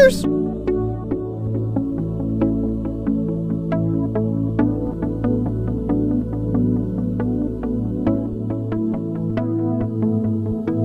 Tschüss!